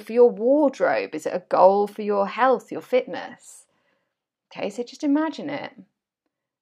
for your wardrobe? Is it a goal for your health, your fitness? Okay, so just imagine it.